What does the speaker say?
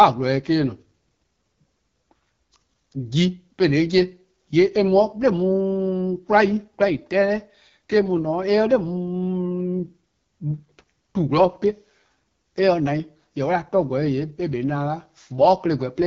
:gwlor deh 'de :wor en :ne. 'Ji :mor :on 'ye-eh 'ye, eh mu 'de 'kwlae' :dha :dhorno' 'de :wor eh mu :ne-' eh 'ye 'de tu 'zorn dih 'pehn. Eh :se na 'i, jorwor: :mor on 'da glu gor :yee eh 'kpa 'o :na 'da 'weh. :mor 'moeh kpon-eh :weh 'de